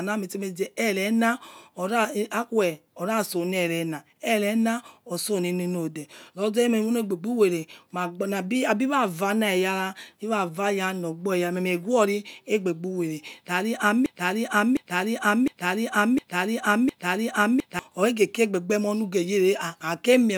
ecina aklua ora itso me lierena erena oloso lele'do ogomo kha yele aigbuwele oyara mie ghowon aibe by uwele oigekekire aigbe mo aige miomo